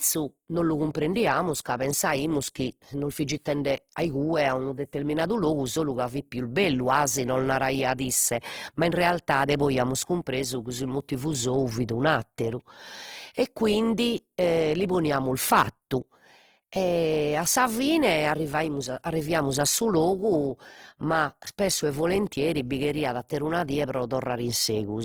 non lu cumprendiamus ca pensaimus chi nos fit giuttende a igue a unu determinadu logu solu ca fit pius bellu, asi nos naraiat isse, ma in realidade poi amus cumpresu chi su motivu sou fit un'atteru, e quindi li poniamus fattu e a sa fine arrivaimus arriviamus a su logu, ma ispessu e volenteri bi cheriat atter'una die pro torrare in segus,